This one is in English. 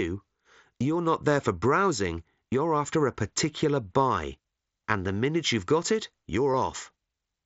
you. You're not there for browsing, you're after a particular buy. And the minute you've got it, you're off.